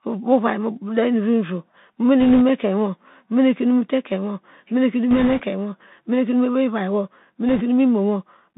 mode inum vroinovro momeneke inum motu ekein wo momeneke inum ewei wo momeneke ihume eweiwo momeneke inum mu imowo